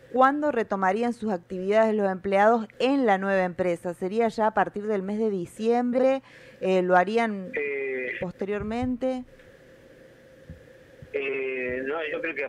¿Cuándo retomarían sus actividades los empleados en la nueva empresa? ¿Sería ya a partir del mes de diciembre? Eh, ¿Lo harían eh, posteriormente? Eh, no, yo creo que a